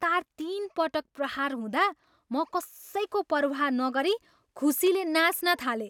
तिन पटक प्रहार हुँदा म कसैको पर्वाह नगरी खुसीले नाँच्न थालेँ।